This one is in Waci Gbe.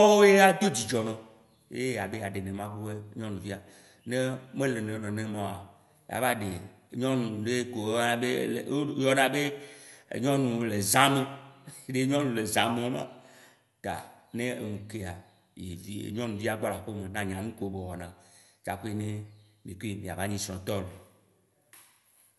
mɔwo ye ado dzidzɔ nɔ, ye abe yea ɖe nenema ƒe nyɔnuvia. Ne mele eme nɔ nenema oa, ya va ɖe nyɔnu ɖe ke wo yɔna be nyɔnu le zã me. Ta ne nu kea, yi nyɔnuvia gbɔ le aƒeme, ya nye nukewo be wɔna tsaƒe ne mì kui mìava nye esrɔ̃tɔ loo.